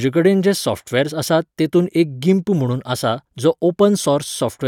म्हजेकडेन जे सॉफ्टवॅर्स आसा तेतूंत एक गीम्प म्हणून आसा, जो ऑपन सॉर्स सॉफ्टवॅर